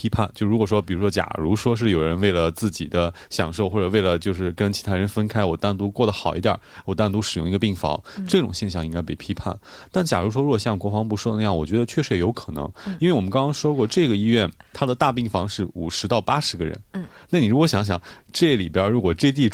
判。就如果说，比如说，假如说是有人为了自己的享受，或者为了就是跟其他人分开，我单独过得好一点，我单独使用一个病房，这种现象应该被批判。但假如说，如果像国防部说的那样，我觉得确实也有可能，因为我们刚刚说过，这个医院它的大病房是五十到八十个人。嗯，那你如果想想这里边，如果 J D